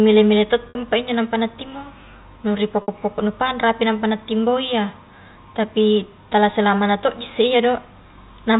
mile-mile to tempa injo nampa natimbung, nu ri poko-poko nu panra a pi nampa na timboi iya, tapi tala selamana to ji isse iya do,